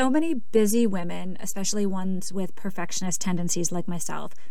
many busy women, especially ones with perfectionist tendencies like myself,